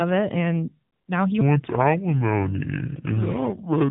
of it and now he wants alimony. And yeah, but